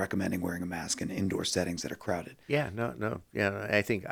recommending wearing a mask in indoor settings that are crowded. Yeah, no, no, yeah. I think